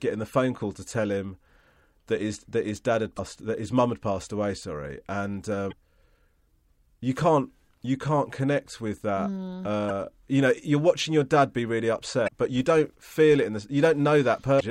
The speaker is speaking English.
getting the phone call to tell him that his that his dad had passed, that his mum had passed away. Sorry, and um, you can't you can't connect with that. Mm. Uh, you know, you're watching your dad be really upset, but you don't feel it in this. You don't know that person. Do you